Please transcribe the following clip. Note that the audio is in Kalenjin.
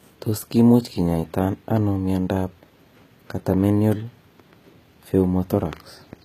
Tos kimuch kinyaita nao miondap catamenial pneumothorax.